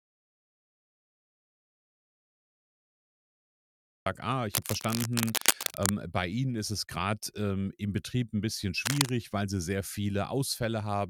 ähm, sage, ah, ich habe verstanden, ähm, bei Ihnen ist es gerade ähm, im Betrieb ein bisschen schwierig, weil Sie sehr viele Ausfälle